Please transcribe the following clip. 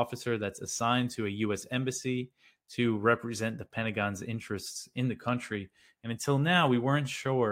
officer that's assigned to a U.S. embassy to represent the Pentagon's interests in the country. And until now, we weren't sure